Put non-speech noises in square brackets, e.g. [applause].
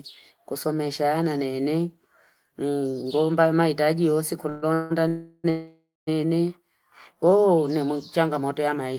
[noise] Kusumesha yana nene. Mgomba maitaji hosi kulonda nene. O, nemu changamotu ya